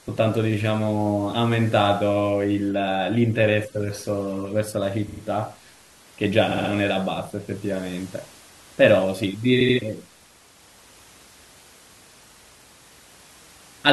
ho tanto, diciamo, aumentato il- l'interesse verso, verso la città, che già non era basso effettivamente. Però sì, dire-